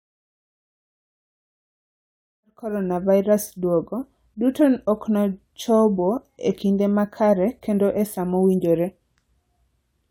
Nonro duto mag tuo mar coronavirus duogo duto oknochobo e kinde makare kendo e sa mowinjore.